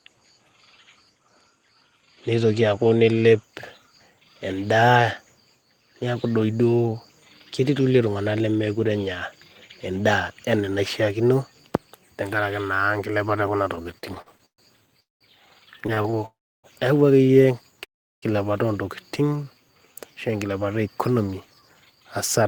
neitoki aauku neilep endaa neeeku diiduo ketii iltung'anak lemekure enya endaa tenkaraki enkilepata ekuna tokitin neeku eeyau akeyie enkilepata oontokitin ashua enkilepata e conomy hasara